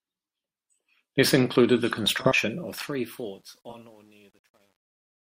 This included the construction of three forts on or near the trail.